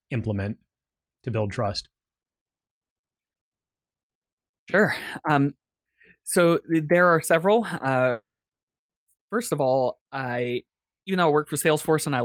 implement to build trust? Sure. Um, so there are several. Uh, first of all, I even though I work for Salesforce and I